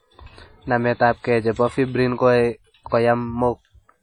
Nametab gee che bo Fibrin koae koyam mook.